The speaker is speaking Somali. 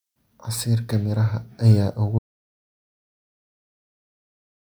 Casiirka miraha ayaa ugu